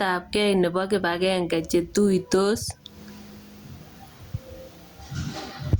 nebo kibakeenke che tuitos